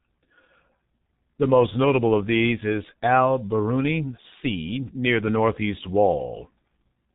The most notable of these is Al-Biruni C near the northeast wall.